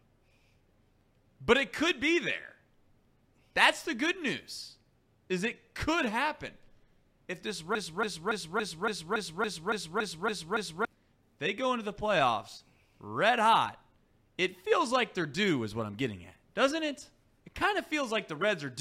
But it could be there. That's the good news. Is it could happen. If this Reds they go into the playoffs red hot. It feels like they're due, is what I'm getting at, doesn't it? It kind of feels like the Reds are